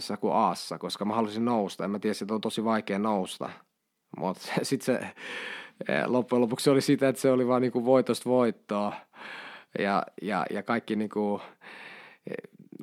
kuin Aassa, koska mä halusin nousta. En mä tiedä, että on tosi vaikea nousta. Mutta sitten se eh, loppujen lopuksi oli sitä, että se oli vaan niinku voitosta voittoa. Ja, ja, ja kaikki niinku,